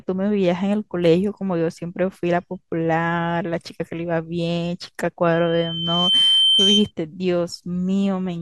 tú me veías en el colegio como yo siempre fui la popular, la chica que le iba bien, chica cuadro de honor. Tú dijiste, Dios mío, me